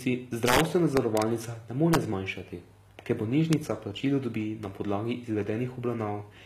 zdravstvena zavarovalnica ne more zmanjšati, ker bolnišnica plačilo dobi na podlagi izvedenih obravnav